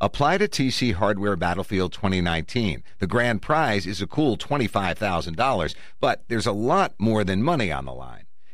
Apply to TC Hardware Battlefield 2019. The grand prize is a cool $25,000, but there's a lot more than money on the line.